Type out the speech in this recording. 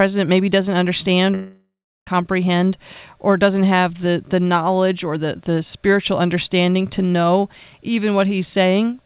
president maybe doesn't understand comprehend, or doesn't have the the knowledge or the the spiritual understanding to know even what he's saying.